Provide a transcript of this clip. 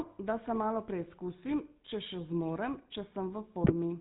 da se malo preizkusim, če še zmorem, če sem v formi